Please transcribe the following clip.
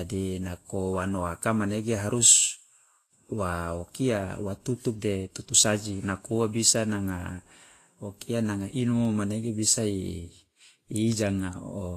jadi nako wa noaka manege harus wa o kia wa tutup de tutusaji nako ua bisa nanga o kia nanga inomo manege bisa i ijanga,